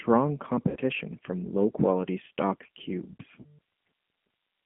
strong competition from low-quality stock cubes.